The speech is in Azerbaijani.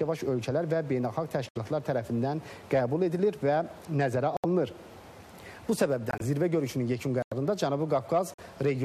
ölkələr və beynəlxalq təşkilatlar tərəfindən qəbul edilir və nəzərə alınır. Bu səbəbdən zirvə görüşünün yekun qərarında Cənubi Qafqaz